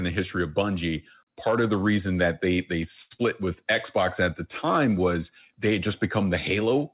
in the history of Bungie, part of the reason that they they split with Xbox at the time was they had just become the Halo